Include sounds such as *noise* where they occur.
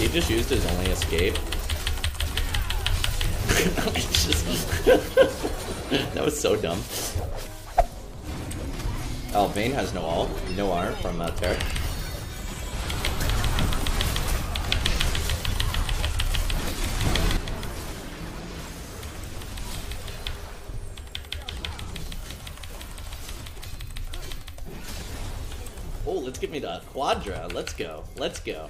he just used his only escape. *laughs* *laughs* that was so dumb. Oh, Vayne has no ult, no iron from uh, Tarek. get me the quadra. Let's go. Let's go.